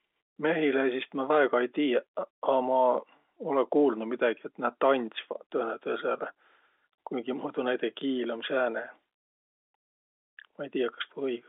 Mehiläisist ma väega ei tiiäq, a ma olõ kuuldnuq midägi, et nä tandsvaq tõõnõtõõsõlõ. Kuigimuudu näide kiil um sääne. Ma ei tiiäq, kas tuu õigõ